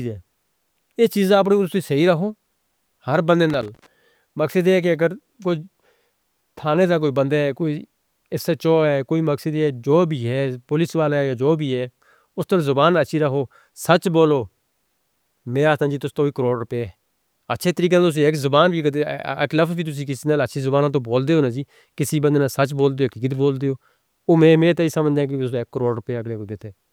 ہے۔ اے چیز اپنے اوپر صحیح رہو، ہر بندے نال مقصد ہے کہ اگر تھانے دا کوئی بندہ ہے، کوئی ایس ایچ او ہے، کوئی مقصد ہے، جو بھی ہے، پولیس والا ہے یا جو بھی ہے، اس طرح زبان اچھی رہو، سچ بولو۔ میہ تنگی تستان کوئی کروڑ روپے اچھے طریقہ سے ایک زبان بھی، ایک لفظ بھی کسی کے ساتھ اچھی زبانوں تو بول دیتے ہو، کسی بندے سے سچ بول دیتے ہو، حقیقت بول دیتے ہو، وہ میہ تنگی سمجھ دیں کہ اس نے کروڑ روپے اگلے کو دیتے